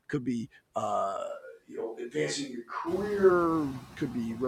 Could be uh, you know advancing your career. Could be